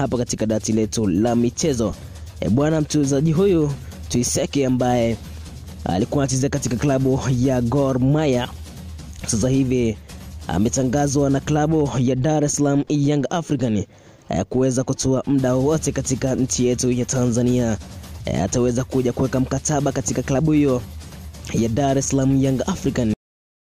hapa katika dati letu la michezo. Eh, bwana mchezaji huyu Tuiseke ambaye alikuwa anacheza katika klabu ya Gor Mahia sasa hivi ametangazwa na klabu ya Dar es Salaam Young African eh, kuweza kutoa muda wowote katika nchi yetu ya Tanzania. Eh, ataweza kuja kuweka mkataba katika klabu hiyo ya Dar es Salaam Young African